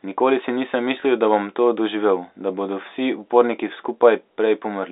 Nikoli si nisem mislil, da bom to doživel, da bodo vsi uporniki skupaj prej pomrli.